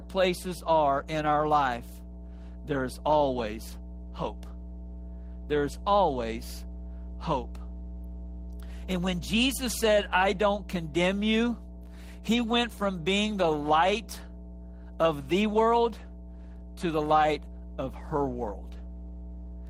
places are in our life, there is always hope. There is always hope. And when Jesus said, I don't condemn you, he went from being the light of the world to the light of her world.